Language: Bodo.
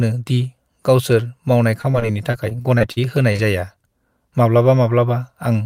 दि गावसोर मावनाय खामानिनि थाखाय गनायथि होनाय जाया, माब्लाबा-माब्लाबा आं